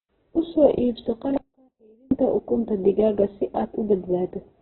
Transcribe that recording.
U soo iibso qalabka kaydinta ukunta digaagga si aad u badbaado.